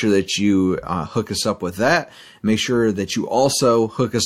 sure that you uh, hook us up with that. Make sure that you also hook us